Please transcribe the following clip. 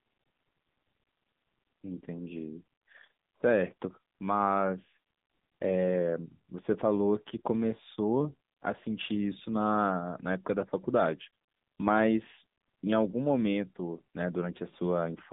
Entendi. Certo, mas É, você falou que começou a sentir isso na, na época da faculdade, mas em algum momento, né, durante a sua